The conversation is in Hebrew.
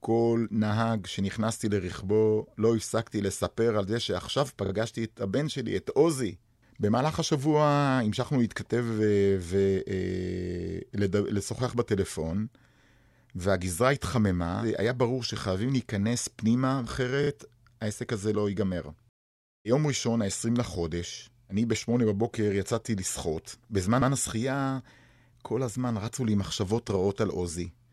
כל נהג שנכנסתי לרכבו, לא הפסקתי לספר על זה שעכשיו פגשתי את הבן שלי, את עוזי. במהלך השבוע המשכנו להתכתב ולשוחח ו- אה, בטלפון, והגזרה התחממה. היה ברור שחייבים להיכנס פנימה, אחרת העסק הזה לא ייגמר. יום ראשון, ה-20 לחודש, אני ב-8 בבוקר יצאתי לשחות. בזמן השחייה כל הזמן רצו לי מחשבות רעות על עוזי,